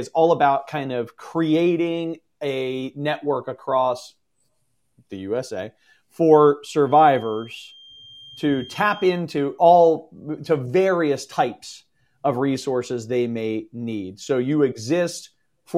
is all about, kind of creating a network across the USA for survivors to tap into all to various types of resources they may need. So you exist for